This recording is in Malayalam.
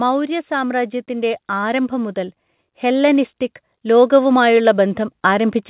മൗര്യ സാമ്രാജ്യത്തിന്റെ ആരംഭം മുതൽ ഹെല്ലനിസ്റ്റിക് ലോകവുമായുള്ള ബന്ധം ആരംഭിച്ചിരിക്കാം.